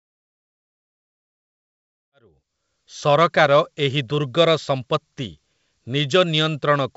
ଭଗବାନ ସିଂହ ନିଃସନ୍ତାନ ଥିବାରୁ ସରକାର ଏହି ଦୁର୍ଗର ସମ୍ପତ୍ତି ନିଜ ନିୟନ୍ତ୍ରଣକୁ